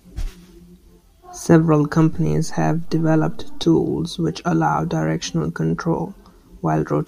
Several companies have developed tools which allow directional control while